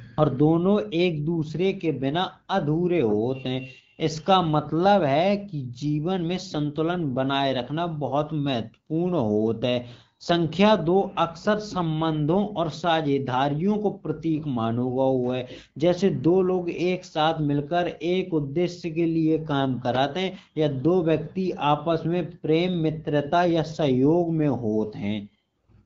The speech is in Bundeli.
और दोनों एक दूसरे के बिना अधूरे होत हैं। इसका मतलब है कि जीवन में संतुलन बनाए रखना बहुत महत्वपूर्ण होत है। सँख्या दो अक्सर संबंधों और साझेदारियों को प्रतीक मानो गाओ है। जैसे दो लोग एक साथ मिलकर एक उद्देश्य के लिए काम करत हैं। या दो व्यक्ति आपस में प्रेम मित्रता या सहयोग में होत है।